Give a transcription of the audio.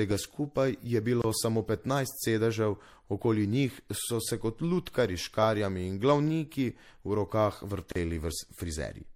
Vsega skupaj je bilo samo petnajst sedežev, okoli njih so se kot lutkarji s škarjami in glavniki v rokah vrteli frizerji.